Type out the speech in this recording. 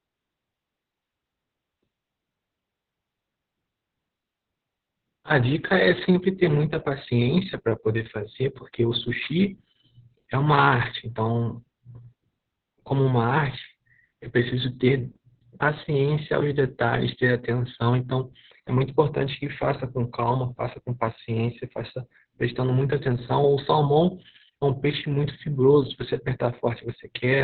A dica é sempre ter muita paciência para poder fazer, porque o sushi é uma arte, então Como uma arte, eu preciso ter paciência aos detalhes, ter atenção. Então, é muito importante que faça com calma, faça com paciência, faça prestando muita atenção. O salmão é um peixe muito fibroso. Se você apertar forte, você quebra.